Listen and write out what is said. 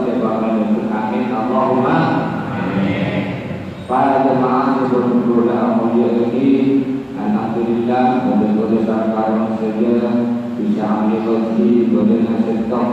saya bakal amin Allahumma para jemaah sebelum mulia ini Alhamdulillah boleh-boleh sekarang saja bisa ambil kunci boleh nasib tak